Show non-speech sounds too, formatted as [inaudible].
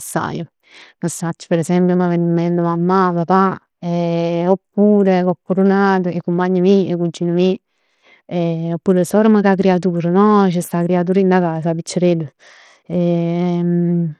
assaje. Nun 'o sacc, per esempio m' ven in mente mammà, papà, [hesitation] oppure coccrunat, 'e cumpagn meje, 'e cugin meje. Oppure sorem cu 'a creatur no? C' sta 'a creatur dint 'a cas. 'A piccirell. [hesitation]